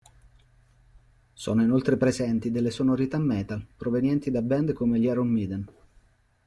Sono inoltre presenti delle sonorità metal, provenienti da band come gli Iron Maiden.